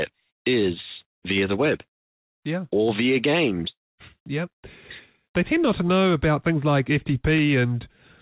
is via the web, yeah, or via games. Yep, they tend not to know about things like FTP and